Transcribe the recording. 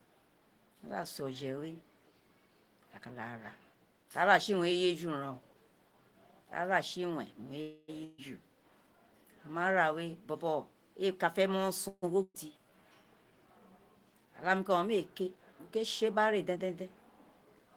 da séoje wé aka dara, ti a ra si iwen awun re ye ju, a ma ra wé bobo éè ka fe mo, san ogho kuti oláàmi keren méè kéè, mo kpé sé gba ré dẹndẹndeṇ mo